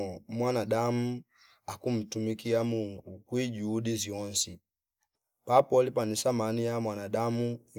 mwanadamu akumtumikia Mungu kwi juhudi ziwonsi papoli pani samani ya mwanadamu